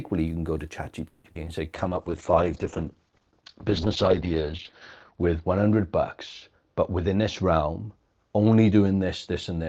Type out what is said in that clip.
equally, you can go to ChatGPT and say, come up with five different business ideas with 100 bucks, but within this realm, only doing this, this, and